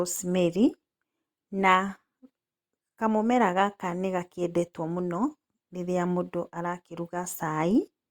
rosemary na kamũmera gaka nĩ gakĩendetwo mũno rĩrĩa mũndũ arakĩruga cai.